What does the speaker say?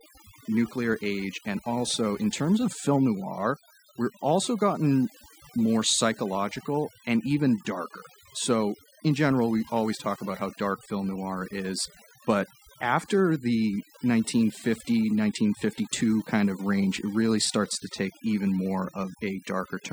nuclear age, and also in terms of film noir, we're also gotten more psychological and even darker. So, in general, we always talk about how dark film noir is, but after the 1950, 1952 kind of range, it really starts to take even more of a darker